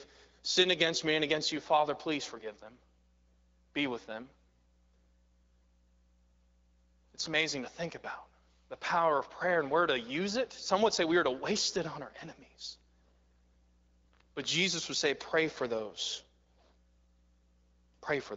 sinned against me and against you, Father, please forgive them. Be with them. It's amazing to think about the power of prayer and where to use it. Some would say we are to waste it on our enemies. But Jesus would say, pray for those. Pray for